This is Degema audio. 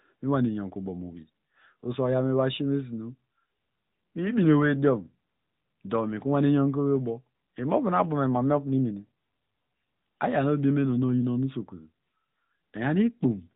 minwane yonkubo mowey oso oyame shiemesinu mibine owey idiom dọ mikurunyoke owey ubo imovu nu abomu emame okunumemene aya nu obijemenen nuoyinonusokun onyan ikpom